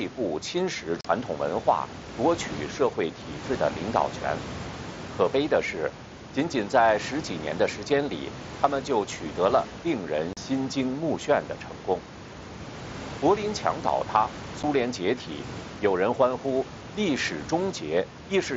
部侵蚀传统文化。夺取社会体制的领导权。可悲的是，仅仅在十几年的时间里，他们就取得了令人心惊目眩的成功。柏林墙倒塌，苏联解体，有人欢呼历史终结、意识